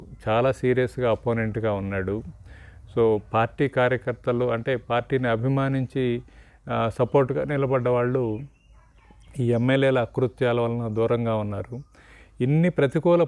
చాలా సీరియస్గా అపోనెంట్గా ఉన్నాడు సో పార్టీ కార్యకర్తలు అంటే పార్టీని అభిమానించి సపోర్ట్గా నిలబడ్డ వాళ్ళు ఈ ఎమ్మెల్యేల అకృత్యాల వలన దూరంగా ఉన్నారు ఇన్ని ప్రతికూల